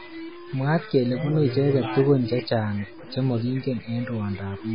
Mwaat kele bunu icheket tukun. chechang chemakingen eng rwondo ab